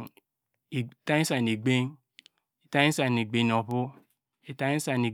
itany say nu